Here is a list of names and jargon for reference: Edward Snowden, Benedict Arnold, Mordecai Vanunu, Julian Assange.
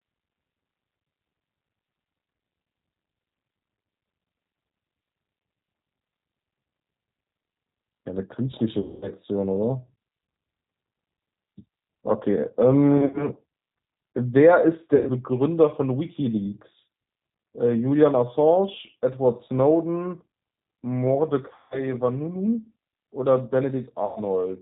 Ja, Eine künstliche Selektion, oder? Okay, ähm, Wer ist der Begründer von WikiLeaks? Äh, Julian Assange, Edward Snowden, Mordecai Vanunu oder Benedict Arnold?